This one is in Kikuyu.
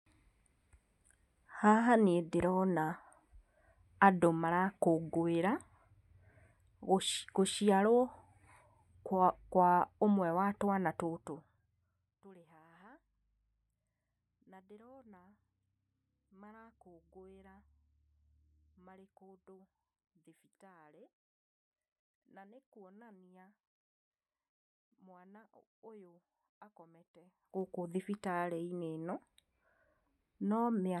Haha niĩ ndĩrona andũ marakũngũĩra gũciarwo kwa, kwa ũmwe wa twana tũtũ tũrĩ haha. Na ndĩrona marakũngũĩra marĩ kũndũ thibitarĩ, na nĩ kuonania mwana ũyũ akomete gũkũ thibitarĩ-inĩ ĩno, no